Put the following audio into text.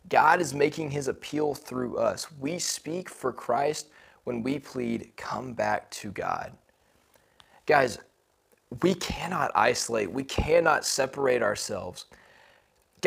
God is making his appeal through us. We speak for Christ when we plead, come back to God. Guys, we cannot isolate, we cannot separate ourselves.